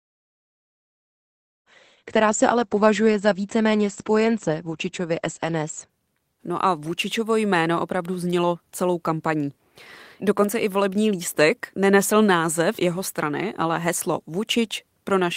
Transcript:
socialistická strana Srbska, která se ale považuje za víceméně spojence Vučičovi SNS. No a Vučičovo jméno opravdu znělo celou kampaní. Dokonce i volební lístek nenesl název jeho strany, ale heslo Vučič pro naše